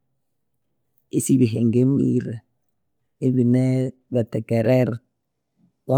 isibihengemire, ibinebethekerere